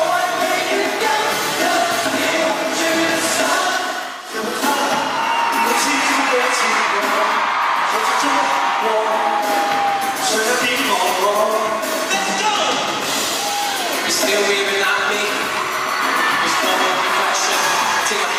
still weaving at me. There's no more reflection. Take my